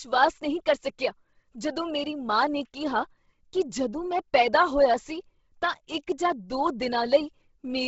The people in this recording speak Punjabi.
ਵਿਸ਼ਵਾਸ ਨਹੀਂ ਕਰ ਸਕਿਆ ਜਦੋਂ ਮੇਰੀ ਮਾਂ ਨੇ ਕਿਹਾ ਕੀ ਜਦੋਂ ਮੈਂ ਪੈਦਾ ਹੋਇਆ ਸੀ ਤਾਂ ਇੱਕ ਜਾਂ ਦੋ ਦਿਨਾਂ ਲਈ